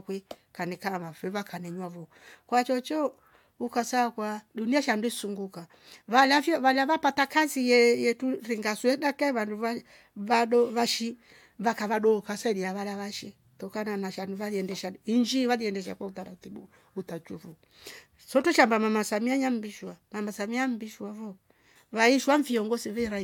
kwake kaneka kama feva kane nyuava vo kwa chocho ukasaa kwa dunia shande sunguka valafio valava pata kazi ye- yetu venga sweda keva vandu avn vvado vashi vakavado kaseria varavashi tokana na sham vanu eliendesha injii vali endesha kwa utaratibu utachwe voo sotwe mama samia yambishwa mama samia mbishwa vo vaishwa mfio ngoze veha